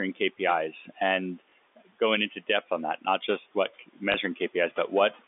KPIs and going into depth on that, not just what measuring KPIs, but what